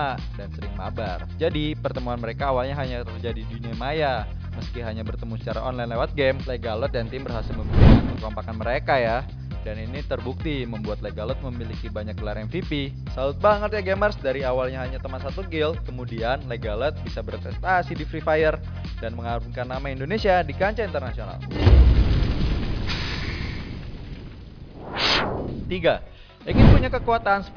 dan sering mabar. Jadi pertemuan mereka awalnya hanya terjadi di dunia maya. Meski hanya bertemu secara online lewat game, Legalot dan tim berhasil membuktikan kekompakan mereka ya. Dan ini terbukti membuat Legalot memiliki banyak gelar MVP. Salut banget ya gamers, dari awalnya hanya teman satu guild, kemudian Legalot bisa berprestasi di Free Fire dan mengharumkan nama Indonesia di kancah internasional. 3. Ingin punya kekuatan